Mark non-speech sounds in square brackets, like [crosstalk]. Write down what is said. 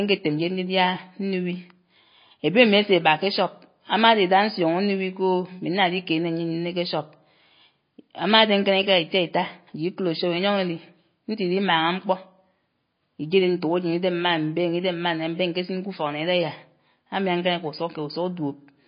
ñkétém ñjen ndídíá nnuwí. Ébémi ásébá ké shop, ámádé ídáhá nsuñó nnuwí kòòò, ámi nnálíkéné áyé [unintelligible] ké shop, ámádé ñkáníká ítiaítá ájid í'close shop íyóñ ílí, ntílí máñá mkpó, íjéd ntòkájén ídém má mbéñé ídém má né mbén ñkésín k'ufók n'ádáyá ámiá ñkániká usukéd usuk duob.